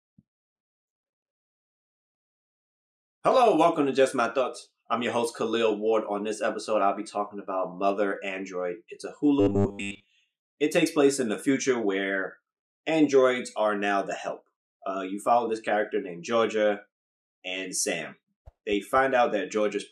Hello, welcome to Just My Thoughts. I'm your host, Khaleel Ward. On this episode, I'll be talking about Mother Android. It's a Hulu movie. It takes place in the future where androids are now the help. Uh, you follow this character named Georgia and Sam. They find out that Georgia's